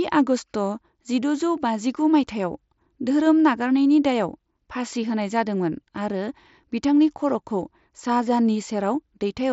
आगस्त जिद'जौ बाजिगु मायथाइयाव धोरोम नागारनायनि दायाव फासि होनाय जादोंमोन आरो बिथांनि खर'खौ शाहजाहाननि सेराव